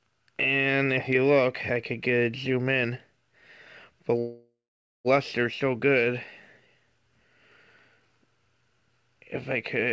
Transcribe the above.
And if you look, I could get zoom in. The luster's so good. If I could